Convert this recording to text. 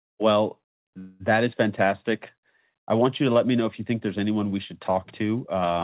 Well, that is fantastic. I want you to let me know if you think there's anyone we should talk to um,